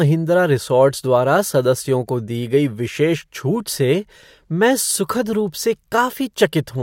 Mahindra resorts द्वारा सदस्यों को दी गई विशेष छूट से मैं सुखद रूप से काफी चकित हूँ।